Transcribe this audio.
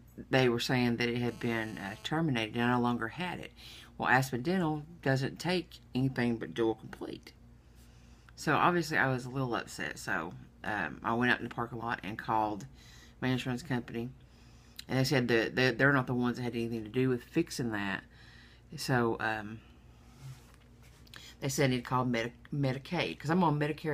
they were saying that it had been uh, terminated and I no longer had it. Well, Aspen Dental doesn't take anything but dual complete. So obviously, I was a little upset. So um, I went out in the parking lot and called my insurance company, and they said that they're not the ones that had anything to do with fixing that. So um, they said I need to call Medi- Medicaid because I'm on Medicare